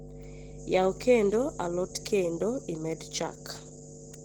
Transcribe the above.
yau kendo a lot kendo imed chak